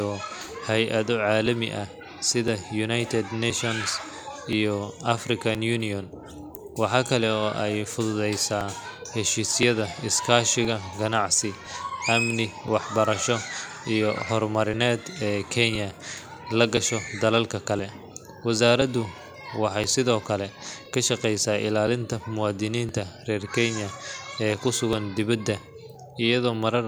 iyo hay’ado caalami ah sida United Nations iyo African Union. Waxa kale oo ay fududeysaa heshiisyada iskaashiga ganacsi, amni, waxbarasho iyo horumarineed ee Kenya la gasho dalalka kale. Wasaaraddu waxay sidoo kale ka shaqeysaa ilaalinta muwaadiniinta reer Kenya ee ku sugan dibadda, iyadoo marar